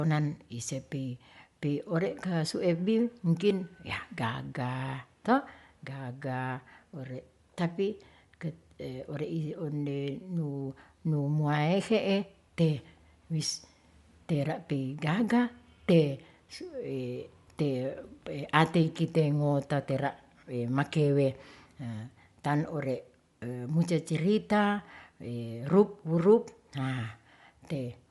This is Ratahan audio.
isepi pi ore' ka su fb mungkin ya' gagah toh gagah ore' tapi ore izi onde nu, nu muaheke te wis tera' pe gagah te' atei kite ngota tera' makewe tan ore' mucacirita rup wurup te